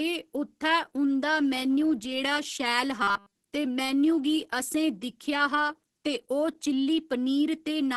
उत्थै उंदा मेन्यू जेह्ड़ा शैल हा ते मेन्यू गी असें दिक्खेआ हा ते ओह् चिल्ली पनीर ते